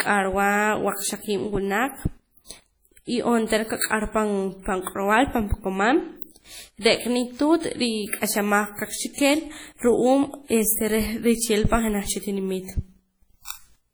k'arwa waqxaqiib' wunaq y onteera kaq'ar pan pan q'orb'al pan poqomam re'ka nituut rik'axamaj kaqchikel ru'uum reh richila pan jenaj cha tinimit